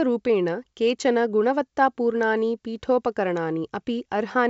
केचन गुणवत्तापूर्णानि पीठोपकरणानि अपि अर्हानि